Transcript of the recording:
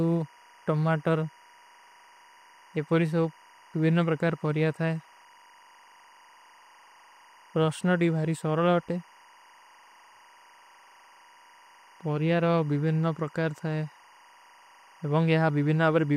ଟମାଟର ଯେ ପୌରିଯା ସୋ ଭୀଭୀନ ପ୍ରକାର ପୌରିଯା ଥାଏ। ପ୍ରସ୍ଣଡି ଭାରୀ ସ୍ଵରଲ ଆଟେ, ପୌରିଯା ରୋ ଭୀଭୀନ ପ୍ରକାର ଥାଏ। ଏବଂଗ ଯହାଁ ଭୀଭୀନ ଆବର